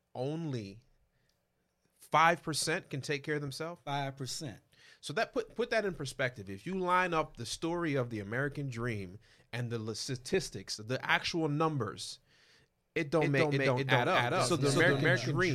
only 5% can take care of themselves? 5%. So that put put that in perspective. If you line up the story of the American dream and the statistics, the actual numbers, it don't make it don't add up. So the American up. dream,